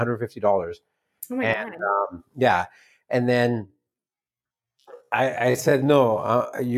$150. Oh my and, God. Um, yeah. And then I, I said, no, uh, you